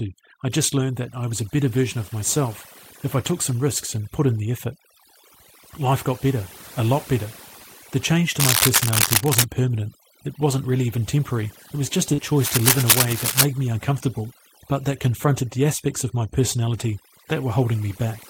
to. I just learned that I was a better version of myself if I took some risks and put in the effort. Life got better, a lot better. The change to my personality wasn't permanent. It wasn't really even temporary. It was just a choice to live in a way that made me uncomfortable, but that confronted the aspects of my personality that were holding me back.